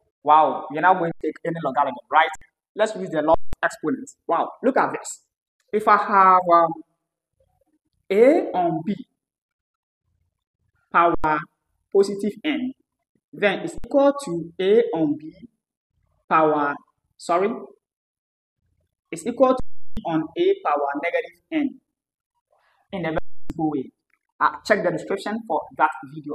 Wow, we're not going take any logarithm, right? Let's use the laws exponents. Wow, look at this. If I have um, a on b power positive n, then it's equal to a on b power, sorry, it's equal to on a power negative n in a very simple way. Uh, check the description for that video.